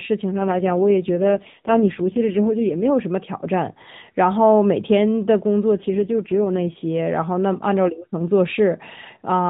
事情上来讲，我也觉得当你熟悉了之后，就也没有什么挑战。然后每天的工作其实就只有那些，然后那按照流程做事，啊、